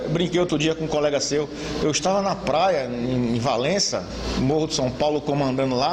brinquei outro dia com um colega seu, eu estava na praia em Valença, Morro de São Paulo, comandando lá